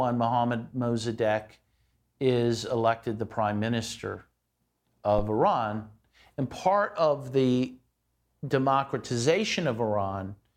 Mohammad Mossadegh is elected the prime minister of Iran. And part of the democratization of Iran